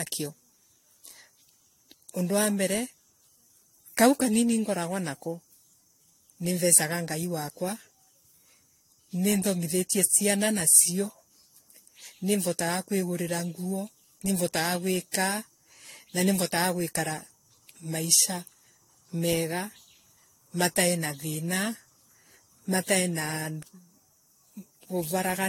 ninakio. Undu wa mberee kiu kanini ngoragua nako nimvesaga ngai wakwa nithomithetie ciana nacio nimvotaga kuigurira nguo nimvotaga guika na nimvotaga maisha mega mataina thina matainaa uvaragania